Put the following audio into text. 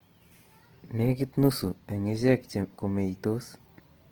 Nekit nuse eng' ichek komeitos